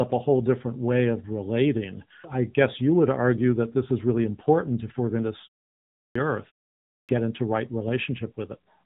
up a whole different way of relating. I guess you would argue that this is really important if we're going to save earth get into right relationship with it.